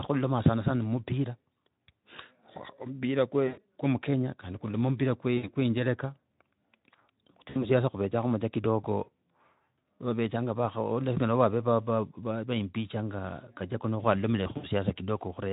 Khuloloma sanasana mpir. Omupira kwa mukenya kandi kulom mupira kwe injerekaa. Khudzia musiasa khuvedzame za kidogo, vavetsanga vakha. Waula twa waula nga vave va impeachanga gachagua na khwalumireko musiasa kidogo ne